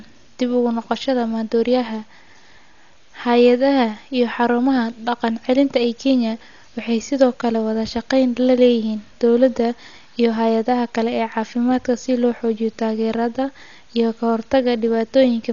dib ugu noqoshada maandooriyaha. Hay’adaha iyo xarumaha daqan celinta ee Kenya waxay sidoo kale wada shaqeyn la leeyihiin dowlada iyo hay’adaha kale ee caafimaadka si loo xoojiyo taageerada iyo ka hortagga dhibaatooyinka